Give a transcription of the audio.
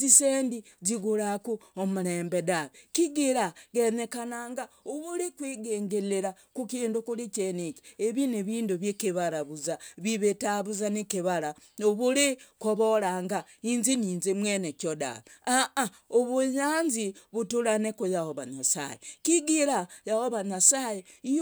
Izisendi ziguraku umurembe dave kigira genyekana uvuri kwigingila kukindu kuri icheniki, yivi nivindu vyi kivara vuzwa, vivitaza nikivara, uvuri kovoranga inze ni inze mwene cho dave. Vuyanzi vuturane ku yahova nyasaye. Iye